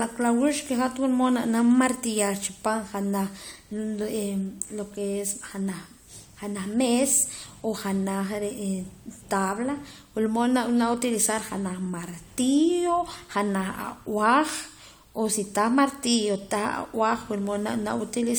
la kalawux que hat wula mood na b'anam martillar chi paan junaj junaj meesa o janaj re' tabla wula mood na b'an utilizar janaj martillo janaj ab'aj o si tah martillo o si tah ab'aj wula mood na b'anam utilizar